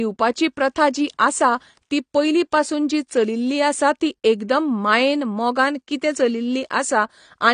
दिवपाची प्रथा जी आसा ती पयली पासून जी चलील्ली आसा ती एकदम मायेन मोगान कितें चलिल्ली आसा